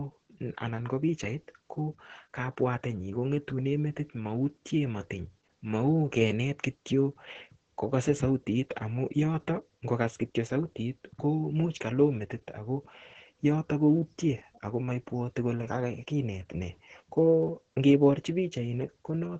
anan ko pikchait ko kabwatenyi kong'etune metit moutye matiny mau kenet kityo kokosei sautit amu yoto ngokas kityo sautit much kalo metit ako yoto koutye ako maibwoti kole kakakinet nee ko ngeborchi pichainik ko noto